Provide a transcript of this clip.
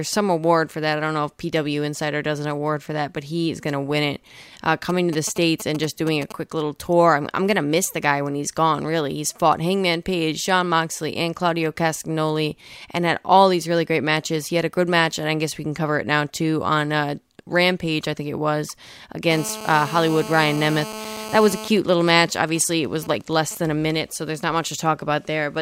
some award for that, I don't know if PW Insider does an award for that, but he is going to win it. Uh, coming to the States and just doing a quick little tour. I'm, I'm going to miss the guy when he's gone, really. He's fought Hangman Page, Jon Moxley, and Claudio Castagnoli and had all these really great matches. He had a good match, and I guess we can cover it now too on uh, Rampage, I think it was, against uh, Hollywood Ryan Nemeth. That was a cute little match. Obviously, it was like less than a minute, so there's not much to talk about there. But